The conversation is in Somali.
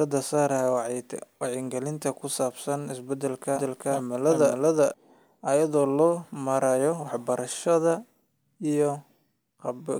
diiradda saaraya wacyigelinta ku saabsan isbeddelka cimilada iyada oo loo marayo waxbarashada iyo ka